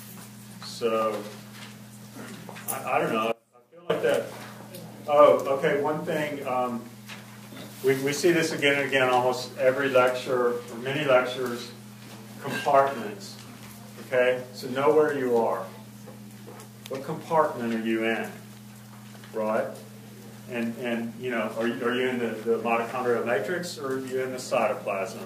So, I, I don't know. like that Oh, okay, one thing. Um, we, we see this again and again almost every lecture, or many lectures, compartments. Okay? So know where you are. What compartment are you in? Right? And, and you know, are you, are you in the, the mitochondrial matrix or are you in the cytoplasm?